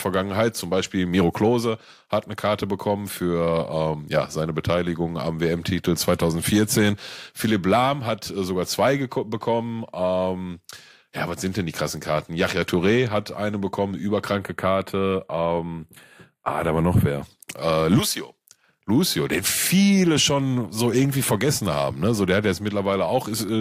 Vergangenheit. Zum Beispiel Miro Klose hat eine Karte bekommen für ähm, ja, seine Beteiligung am WM-Titel 2014. Philipp Lahm hat äh, sogar zwei bekommen. Ähm, ja, was sind denn die krassen Karten? Yachia Touré hat eine bekommen, überkranke Karte. Ähm, ah, da war noch wer. Äh, Lucio Lucio, den viele schon so irgendwie vergessen haben. Ne? So der, der jetzt mittlerweile auch ist, äh,